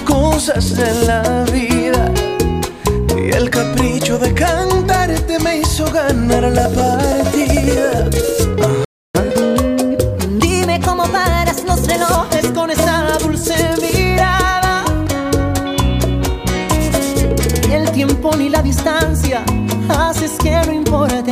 cosas de la vida. Y el capricho de cantarte me hizo ganar la partida. Dime cómo paras los relojes con esa dulce mirada. Ni el tiempo ni la distancia.